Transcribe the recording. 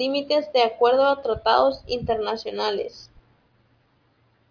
límites de acuerdo a tratados internacionales.